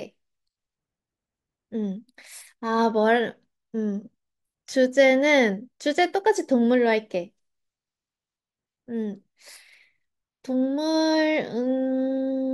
음. 아, 뭘, 음. 주제는, 주제 똑같이 동물로 할게. 음. 동물, 음,